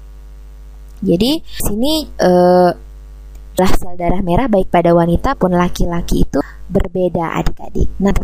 jadi sini e, jumlah sel darah merah baik pada wanita maupun laki-laki itu berbeda adik-adik nah